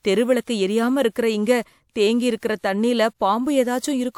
தெரு விளக்கு எரியாம இருக்கற இங்க, தேங்கியிருக்கற தண்ணில, பாம்பு எதாச்சும்